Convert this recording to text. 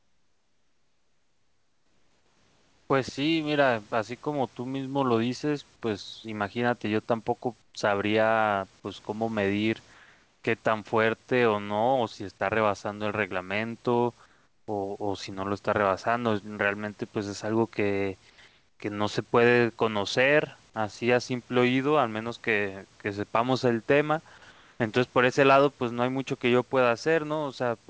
Pues sí, mira, así como tú mismo lo dices, pues imagínate, yo tampoco sabría pues cómo medir qué tan fuerte o no, o si está rebasando el reglamento o, o si no lo está rebasando. Es- Realmente pues es algo que, que no se puede conocer así a simple oído, al menos que, que sepamos el tema. Entonces por ese lado pues no hay mucho que yo pueda hacer, ¿no? O sea,